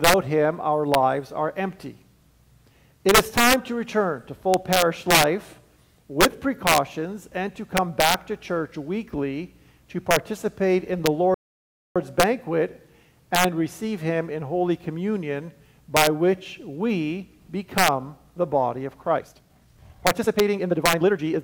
without him our lives are empty. It is time to return to full parish life with precautions and to come back to church weekly to participate in the Lord's banquet and receive him in Holy Communion, by which we become the body of Christ. Participating in the divine liturgy is the